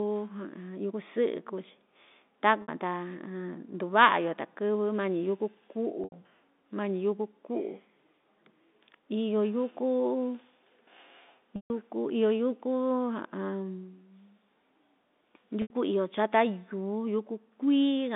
yúku sɨ'ɨ kuu‑chi takuan ta nduva'a‑yo takɨ́vɨ mañi yúku ku'u mañi yúku ku'u iyo yúku yúku iyo yúku yúku iyo chata yuu yúku kuii